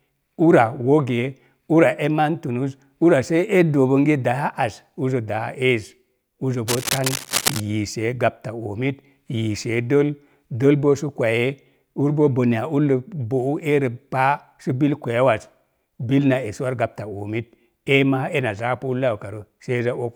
ura wogee, ura e ura see e doo bonge daa az, uzə daa eez. Uzə boo yiisee gabta oomit, yiisee dəl, dəl boo sə kweyee, ur bo bo'ou erəpaa sə bil kweu az, bil na esu ar gapta oomit. Ee maa ena zaapu ulla ukaro see za oksu.